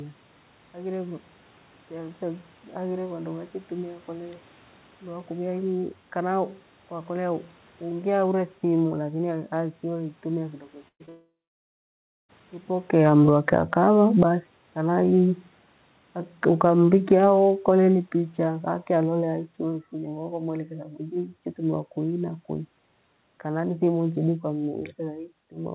iyaa, aghire vandu vachitumia kole mr akuvia kana kwa kolea ungi aure thimu lakini aichiwe itumia kindo kyokyoshe ipokea mru akikava bathi, ukamikia ho hole ni picha akyaloklea aichiwe ifunya kwamuelekeza kuichitumiwa kiina kui kana ni thimu njidu kwamuelekitha ichitumiwa